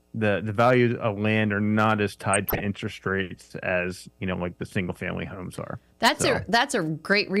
the the values of land are not as tied to interest rates as you know like the single family homes are that's so. a that's a great